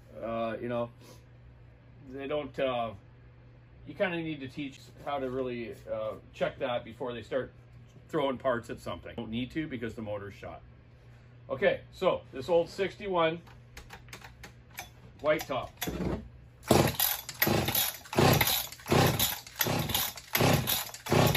uh, you know, they don't... Uh, you kind of need to teach how to really uh, check that before they start throwing parts at something don't need to because the motor's shot. Okay, so this old 61 white top. Okay,